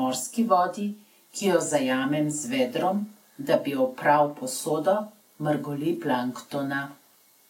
morski vodi, ki jo zajamem z vedrom, da bi opral posodo, mrgoli planktona.